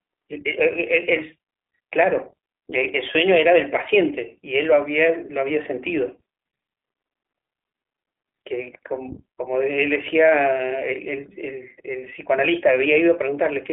El- el- el- el- claro, el, el sueño era del paciente y él lo había, lo había sentido. Que como, como él decía, el, el- el- el psicoanalista había ido a preguntarle qué